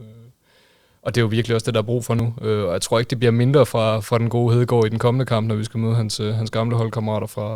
Øh, og det er jo virkelig også det, der er brug for nu. Øh, og jeg tror ikke, det bliver mindre fra, fra den gode Hedegaard i den kommende kamp, når vi skal møde hans, øh, hans gamle holdkammerater fra,